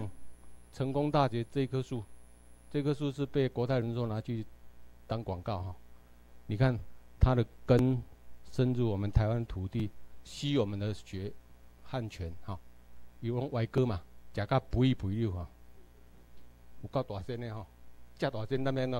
成功大捷这棵树，这棵树是被国泰人寿拿去当广告哈，你看。它的根深入我们台湾土地，吸我们的血汗泉，哈，比如歪哥嘛，食个肥肥肉了，哈，有够大声的，哈，这大声那边那